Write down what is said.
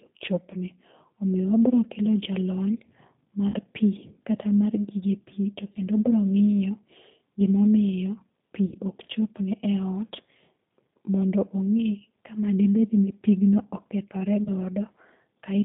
okchopne. Omiyo wabrokelo jalony mar pi kata mar gige pi to kendo brong'iyo gimomiyo pi okchopne e ot mondo ong'e kama debedni pigno okethore godo kaeto